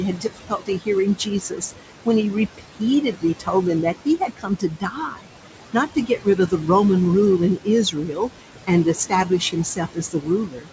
had difficulty hearing Jesus when he repeatedly told them that he had come to die, not to get rid of the Roman rule in Israel and establish himself as the ruler.